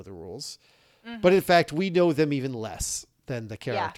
the rules. But in fact, we know them even less than the characters